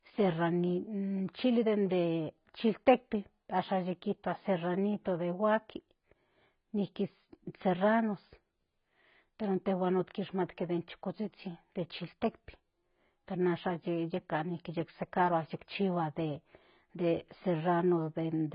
serranito in chii de chiltekpin ashan yi kin tua serranito de huaski nijki serranos pero intejuan okishmatiaya de chukozhizhin den chiltekpin ashan yeka yi usurua den de serrano